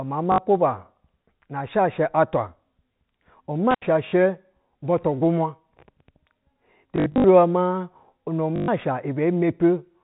maa kwuba na shashɛ atwa umasha shɛ butugu uwa tedure wɛ ma mi masha ibɛ emppi